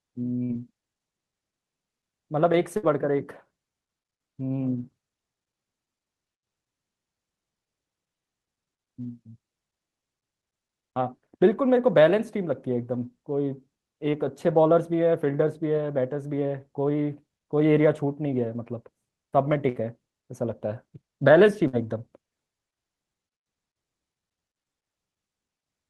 हम्म मतलब एक से बढ़कर एक हम्म हम्म, हम्म। हाँ बिल्कुल मेरे को बैलेंस टीम लगती है एकदम कोई एक अच्छे बॉलर्स भी है फील्डर्स भी है बैटर्स भी है कोई कोई एरिया छूट नहीं गया है मतलब सब में टिक है ऐसा लगता है बैलेंस टीम है एकदम